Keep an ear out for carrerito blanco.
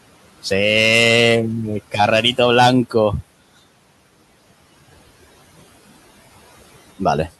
Sí, carrerito blanco. Vale,